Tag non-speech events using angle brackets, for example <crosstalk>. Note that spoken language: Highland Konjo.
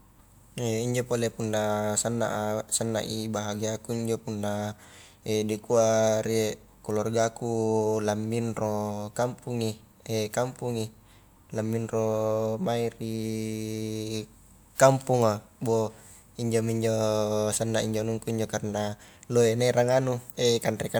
injo pole punna sanna a, sannai bahagiaku injo punna <hesitation> dikua rie keluargaku la minro kampungi <hesitation> kampungi, la minro mai ri kamponga boh injomi injo, sanna anungku injo karna loe naerang anu <hesitation> kanre